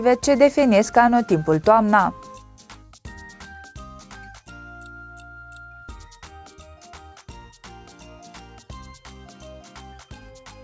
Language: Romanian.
ce definesc anotimpul toamna.